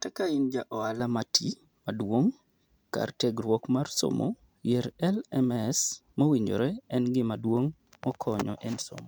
kain ja ohala mati, maduong' ,kar tiegruok mar somo, yiero LMS mowinjore en gima duong' makonyo e nsomo.